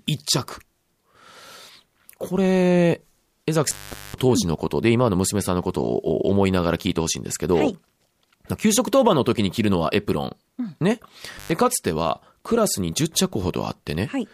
一着。これ江崎当時のことで、うん、今の娘さんのことを思いながら聞いてほしいんですけど、はい、給食当番の時に着るのはエプロン、うん、ね。でかつてはクラスに10着ほどあってね。はい